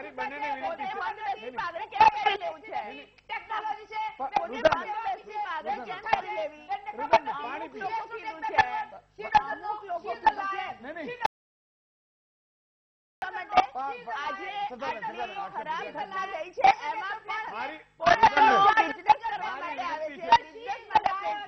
એમાં આવે છે